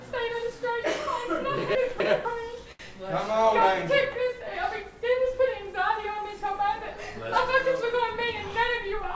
destroys the house. Come on, Wayne.